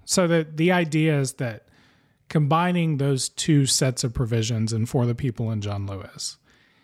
So that the idea is that combining those two sets of provisions in for the people and John Lewis,